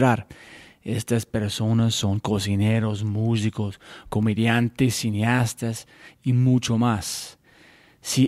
Estas personas son cocineros, músicos, comediantes, cineastas y mucho más. Si